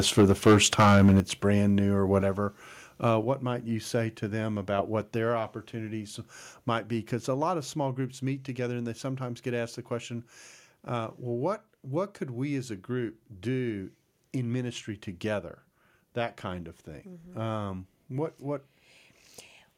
for the first time and it's brand new or whatever, uh, what might you say to them about what their opportunities might be? Because a lot of small groups meet together and they sometimes get asked the question, uh, well, what, what could we as a group do in ministry together? That kind of thing. Mm-hmm. Um, what, what